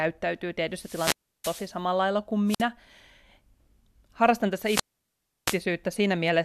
käyttäytyy tietyissä samalla lailla kuin minä. Harrastan tässä siinä mielessä,